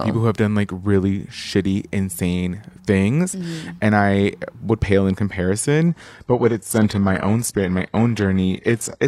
are people who have done like really shitty insane things mm. and i would pale in comparison but what it's done to my own spirit and my own journey it's it's